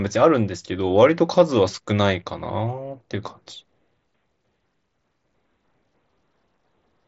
別にあるんですけど、割と数は少ないかなっていう感じ。